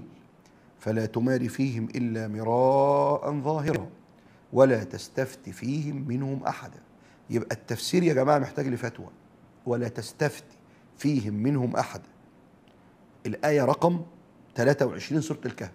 فلا تمار فيهم إلا مراء ظاهرا ولا تستفت فيهم منهم أحدا يبقى التفسير يا جماعة محتاج لفتوى ولا تستفت فيهم منهم أحدا الآية رقم 23 سورة الكهف